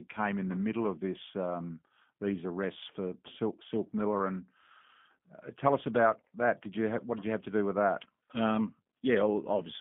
came in the middle of this um, these arrests for Silk, Silk Miller and uh, tell us about that. Did you ha- what did you have to do with that? Um, yeah, well,